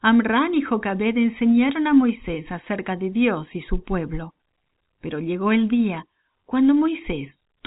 Amrán y Jocabed enseñaron a Moisés acerca de Dios y su pueblo. Pero llegó el día cuando Moisés